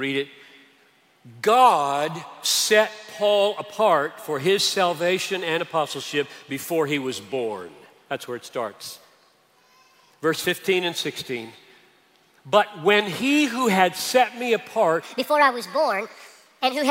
read it. God set Paul apart for his salvation and apostleship before he was born. That's where it starts. Verse 15 and 16. But when he who had set me apart before I was born and who